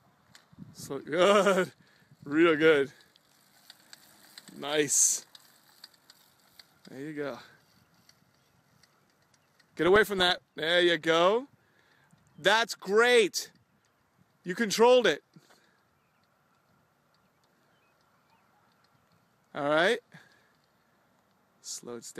Slow. Good. Real good. Nice. There you go. Get away from that. There you go. That's great. You controlled it. All right. Slows